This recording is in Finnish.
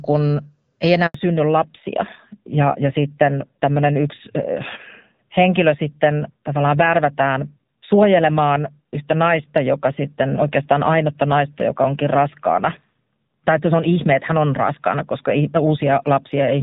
kun ei enää synny lapsia. Ja, ja sitten tämmöinen yksi äh, henkilö sitten tavallaan värvätään suojelemaan yhtä naista, joka sitten oikeastaan ainutta naista, joka onkin raskaana. Tai että se on ihme, että hän on raskaana, koska uusia lapsia ja